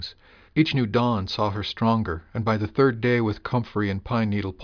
Each new dawn saw her stronger, and by the third day with comfrey and pine needle